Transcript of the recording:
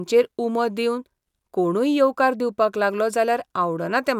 उमो दिवन कोणूय येवकार दिवपाक लागलो जाल्यार आवडना तें